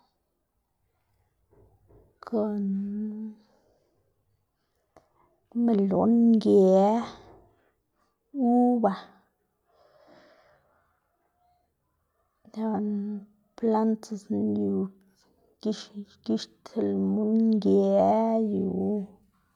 gana melon nge, uba. Plantasna yu gix gix telemun nge, yu